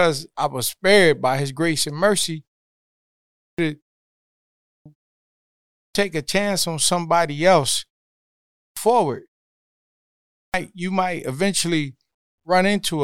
because I was spared by his grace and mercy, to take a chance on somebody else, forward. might you might eventually run into